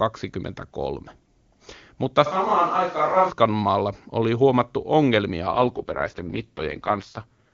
23. Mutta samaan aikaan Ranskan maalla oli huomattu ongelmia alkuperäisten mittojen kanssa.